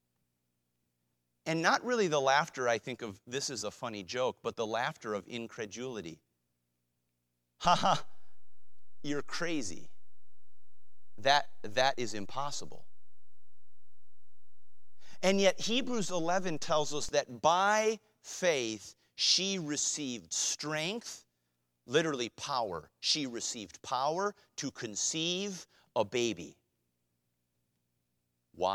And not really the laughter I think of this is a funny joke, but the laughter of incredulity. Ha ha, you're crazy. That, that is impossible. And yet, Hebrews 11 tells us that by faith, she received strength, literally power. She received power to conceive a baby.